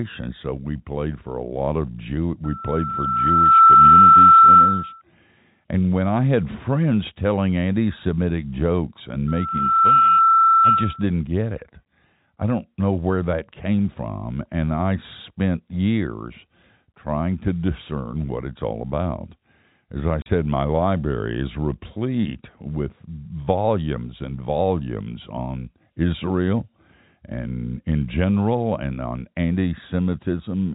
and so we played for a lot of Jew. We played for Jewish community centers, and when I had friends telling anti-Semitic jokes and making fun, I just didn't get it. I don't know where that came from, and I spent years trying to discern what it's all about. As I said, my library is replete with volumes and volumes on Israel and in general and on anti Semitism